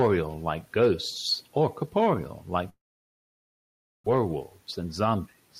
like ghosts, or corporeal like werewolves, and zombies.